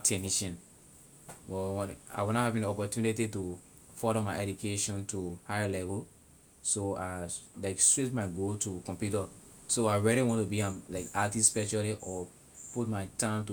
technician but when I was na having the opportunity to further my education to higher level so I like switch my goal to computer so I really want to be an like it specialist or put my time